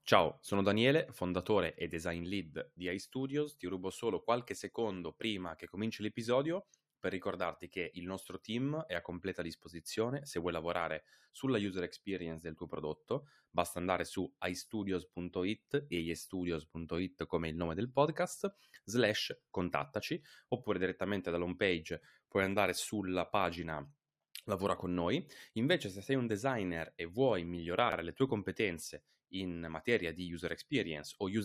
Ciao, sono Daniele, fondatore e design lead di iStudios. Ti rubo solo qualche secondo prima che cominci l'episodio per ricordarti che il nostro team è a completa disposizione se vuoi lavorare sulla user experience del tuo prodotto. Basta andare su istudios.it e istudios.it come il nome del podcast, slash contattaci, oppure direttamente dall'home page puoi andare sulla pagina lavora con noi. Invece, se sei un designer e vuoi migliorare le tue competenze in materia di user experience o user